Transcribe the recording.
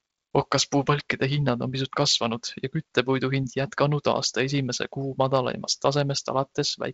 Okaspuupalkide hinnad on pisut kasvanud ja küttepuidu hind jätkanud aasta esimese kuu madalaimast tasemest alates